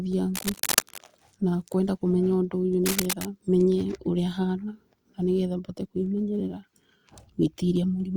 ndĩmũthiangu na kwenda kũmenya ũndũ ũyũ nĩ getha menye ũrĩa hana na nĩ getha mbote kwĩmenyerera gwĩtiria mũrimũ